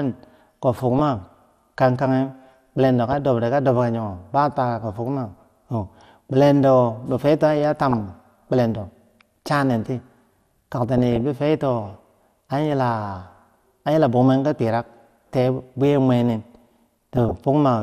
ki fugma kagkageh, kulen do ka dobre ka dob kayoh bar twakka, yoh, kin fugma oh kulendo bifaitoh an iyam tam kulendo, antam dimanen ti, bifai to an bo mwen ki tukark tai buyeh mweyeh murnen, toh fugma